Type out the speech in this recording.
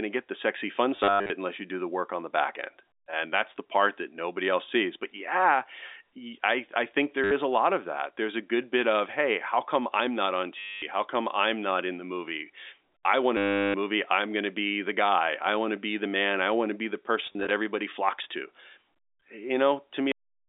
to get the sexy, fun side of it unless you do the work on the back end. And that's the part that nobody else sees. But yeah, I, I think there is a lot of that. There's a good bit of, hey, how come I'm not on TV? How come I'm not in the movie? I want movie. I'm going to be the guy. I want to be the man. I want to be the person that everybody flocks to. You know, to me,